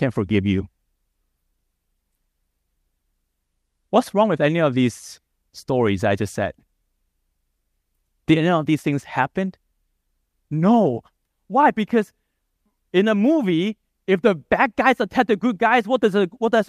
can forgive you. What's wrong with any of these stories I just said? Did any of these things happen? No. Why? Because in a movie, if the bad guys attack the good guys, what does a, what does